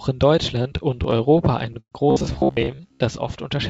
in Deutschland und Europa ein großes Problem, das oft unterschätzt